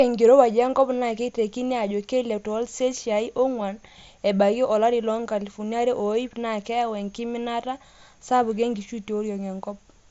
enkirowuaj enkop naa keitekini ajo keilep tooselshia ongwan ebaiki olari loonkalifuni are o iip naa keyau enkiminata sapuk enkishui tioriong enkop.